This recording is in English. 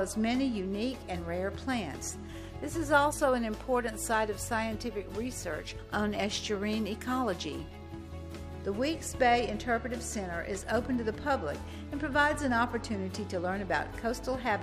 as many unique and rare plants. This is also an important site of scientific research on estuarine ecology. The Weeks Bay Interpretive Center is open to the public and provides an opportunity to learn about coastal